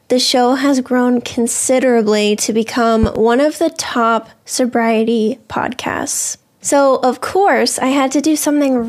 the show has grown considerably to become one of the top sobriety podcasts. So, of course, I had to do something